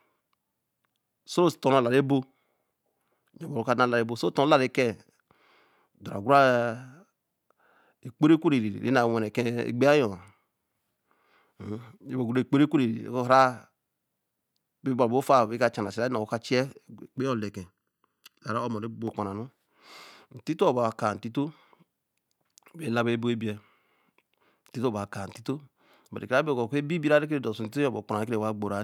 so tɔ̃ alarɛbo ɔkn na ala rɛbo, so tɔ alarɛkɛɛ sɔ oku-ɛɛ, okporo ekwere ka nnwɛrā ɛkɛɛ egbo anyɔɔ, oguru okporo ekwere bokaa bābafaa wo chara sirā nnara ɔ'ɔ̃ wɔ kaa chia okpro ekwere woka bɛkɛ alorɔ ɔmɔni rɛ gbogbk kpuraru. Ntūoɔ ba kaa ntito bew labi ebo ɛbiɛ, ntioɔ bakaa ntito bɔti karabe kɔ mɔ okue bibirarɛ kɛ rɛ do oso ntito bo okpura rurɛ kɛ rɛ wa gboɛri